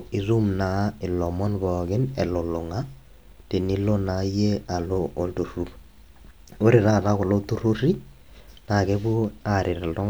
itum naa ilomon pookin elulunga tenilo naa iyie alo olturrur . Ore taata kulo tururi naa kepuo aret